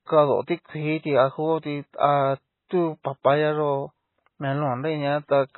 kadao tikuiiti a jugo ti a tu papayó melon nriguan ta